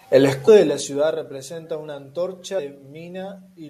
El escudo de la ciudad representa un antorcha de mina,